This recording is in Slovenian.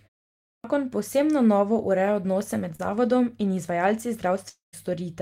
Zakon povsem na novo ureja odnose med Zavodom in izvajalci zdravstvenih storitev.